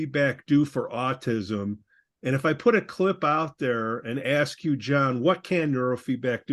do for autism? And if I put a clip out there and ask you, John, what can neurofeedback